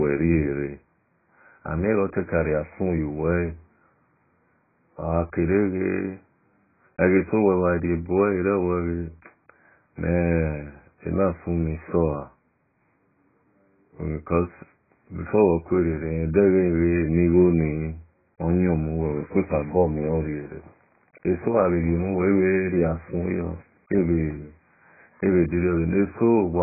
uwe rie-rie agha mien otekarie asun yu we le oghake re ghe, eghe so owe eni asun ni suwa because before uwe kue rie-rie odeghe he wi eni gho ni oyon mu we before uwe kue rie-rie esogha bhe rienu we, ebhe rian sun yo, eso